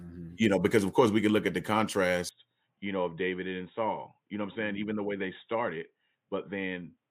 mm-hmm. you know, because of course we can look at the contrast, you know, of David and Saul. You know what I'm saying? Mm-hmm. Even the way they started, but then,